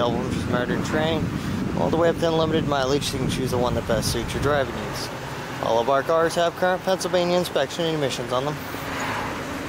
available, from is motor and train, all the way up to unlimited mileage so you can choose the one that best suits your driving needs. All of our cars have current Pennsylvania inspection and emissions on them.